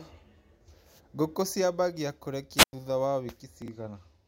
Ngũkũ ciambagia kũrekia tutha wa wiki cigana.